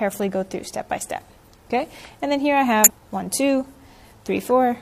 carefully go through step by step. Okay, and then here I have one, two, three, four,